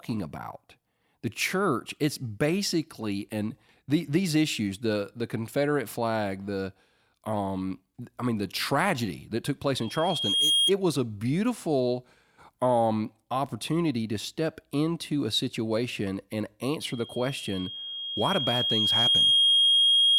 about, the church, it's basically, and the, these issues, the, the Confederate flag, the, um, I mean, the tragedy that took place in Charleston, it, it was a beautiful um, opportunity to step into a situation and answer the question, why do bad things happen?